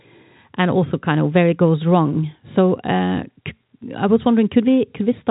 and also kind of where it goes wrong. So uh, I was wondering, could we could we start